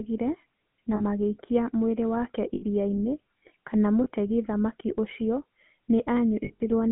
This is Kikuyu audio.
na magĩikia mwĩrĩ wake iria-inĩ kana mũtegi thamaki ũcio nĩ anyitirũo